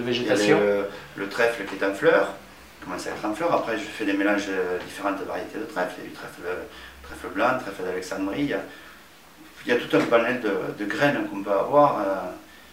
végétation. Il le, trèfle qui est en fleur, commence à être en fleur. Après, je fais des mélanges euh, différentes variétés de trèfle. Il y a du trèfle, trèfle blanc, trèfle d'Alexandrie. Il, y a tout un panel de, graines qu'on peut avoir